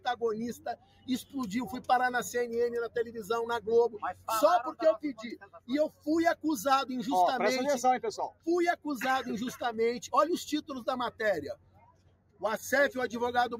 antagonista, explodiu, fui parar na CNN, na televisão, na Globo Globo, só porque eu pedi. E eu fui acusado injustamente. presta atenção, hein, pessoal. Fui acusado injustamente. Olha os títulos da matéria. O ASEF, o advogado